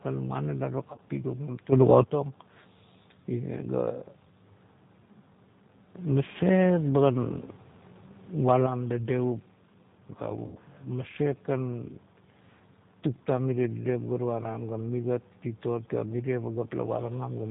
kan la muana la tokakapi la to lukaut ong urie ga maset baganualam dedeup ga maset kan kaptam mirie dedeup ga tuaram mirie dapeuap ga